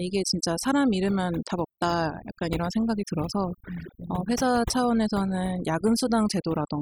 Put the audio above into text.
이게 진짜 사람 잃으면 답 없다 약간 이런 생각이 들어서 음, 음. 어, 회사 차원에서는 야근 수당 제도라던가